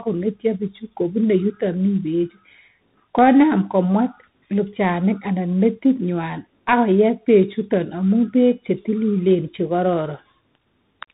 kakongetyo pichu kobune yuto mi bechu konam komwet lupchanik anan metinywan ak koye bechuton amu beek che tililen che kororon.